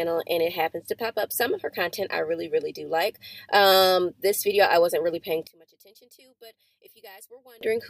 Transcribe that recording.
and it happens to pop up. Some of her content I really, really do like. Um, this video I wasn't really paying too much attention to, but if you guys were wondering